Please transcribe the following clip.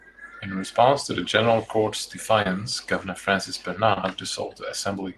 In response to the General Court's defiance, Governor Francis Bernard dissolved the assembly.